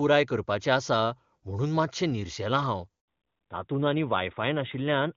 पुराय करपाचें आसा म्हुणून मातशें निरशेलां हांव. तातूंत आनी वायफाय नाशिल्ल्यान